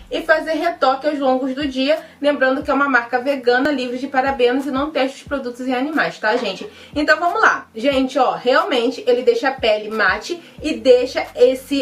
e fazer retoque aos longos do dia. Lembrando que é uma marca vegana, livre de parabenos e não testa os produtos em animais, tá, gente? Então vamos lá. Gente, ó, realmente ele deixa a pele mate e deixa esse